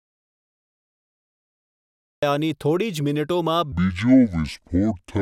થયાની થોડી જ મિનિટોમાં બીજો વિસ્ફોટ